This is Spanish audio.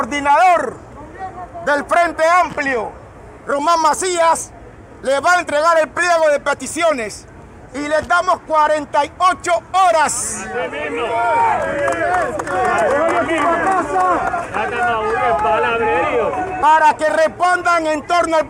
coordinador del Frente Amplio, Román Macías, le va a entregar el pliego de peticiones y les damos 48 horas. Para que respondan en torno al